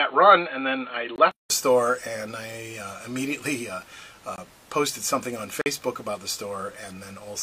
that run, and then I left the store and I uh, immediately uh, uh, posted something on Facebook about the store and then